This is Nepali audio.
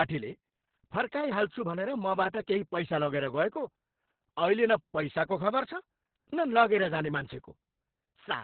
सहपाठीले फर्काइहाल्छु भनेर मबाट केही पैसा लगेर गएको, अहिले न पैसाको खबर छ न लगेर जाने मान्छेको।